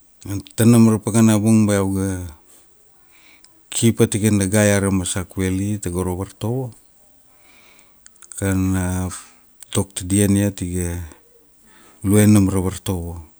Tanam ra pakana bung ba iau ga ki pa tikana gai arama sak-veli tago ra vartovo, kan a dokta dian iat iga lue nam ra vartovo